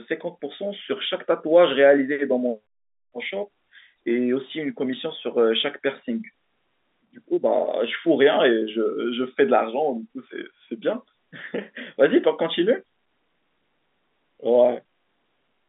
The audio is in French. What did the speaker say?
50% sur chaque tatouage réalisé dans mon, mon shop et aussi une commission sur euh, chaque piercing. Du coup, bah, je fous rien et je, je fais de l'argent. Du coup, c'est, c'est bien. Vas-y, t'en continues? Ouais.